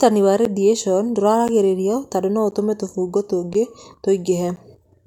wa radiation ndũraragĩrĩrio tondũ no ũtũme tũbungo tũngĩ tũingĩhe.